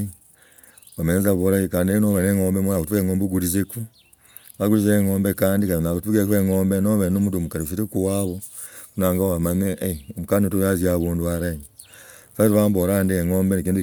bamanya tza burahi kandi noba ne engombe onyala kubukula eng’ombe oguliziku wakagulizi eng’ombe kandi onyala kubukulako eng’ombe noba noline mundu mukali otshiliku waba, nangwa bamanye, omukaneti ostia abundu alahi lwa mbola ndi eng’ombe ne kindu